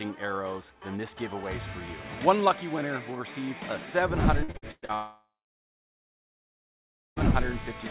arrows, then this giveaway is for you. One lucky winner will receive a $750 $750